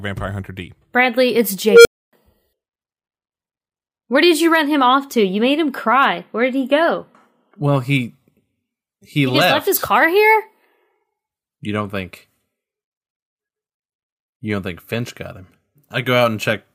Vampire Hunter D. Bradley, it's Jacob. Where did you run him off to? You made him cry. Where did he go? Well, he he, he left. left his car here. You don't think? You don't think Finch got him? I go out and check